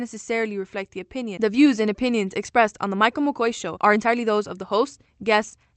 necessarily reflect the opinions The views and opinions expressed on The Michael McCoy Show are entirely those of the host, guests,